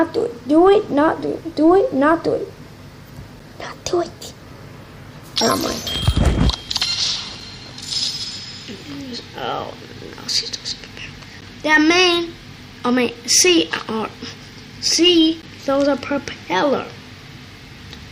do it. Do it, not do it. Do it, not do it torch. Oh my. Oh no, she doesn't. That man, I mean, see, or uh, see, those are propeller.